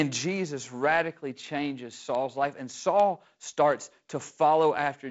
And Jesus radically changes Saul's life. And Saul starts to follow after